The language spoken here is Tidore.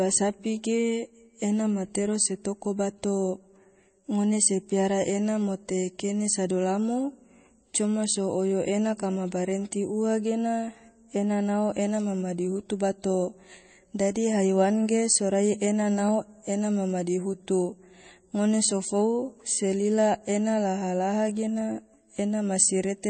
sapi ge ena matero se toko bato, ngone se piara ena mote kene sado lamo, coma so oyo ena kama barenti ua gena ena nao ena ma madihutu bato, dadi haiwan ge sorai ena nao ena ma madihutu, ngone sofou se lila ena laha laha gena ena masirete